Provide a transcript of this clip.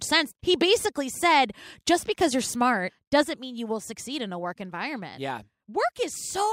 sense. He basically said just because you're smart doesn't mean you will succeed in a work environment. Yeah. Work is so